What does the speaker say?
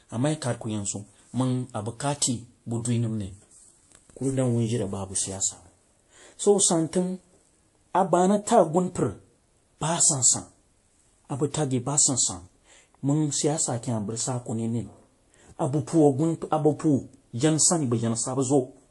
ama ye kad ku hanzu manf abagg katikatibu dui namre? Kuraj dong wu wuin jiri aba bag siyasa mang so san tang abad tag yi ba sansan mang siyasa ke hah bag rəg sa kune re, a bag puu. Abedgpuu asumpar abeg tuu jena nsuni bəg jena sahba zo